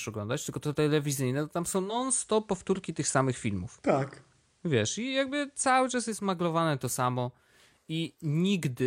oglądać, tylko to telewizyjne, no tam są non-stop powtórki tych samych filmów. Tak. Wiesz, i jakby cały czas jest maglowane to samo i nigdy,